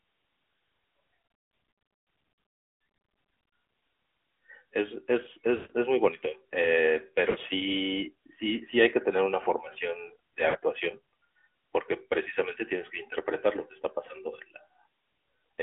Es, es, es, es muy bonito, eh, pero sí, sí, sí hay que tener una formación de actuación, porque precisamente tienes que interpretar lo que está pasando en la,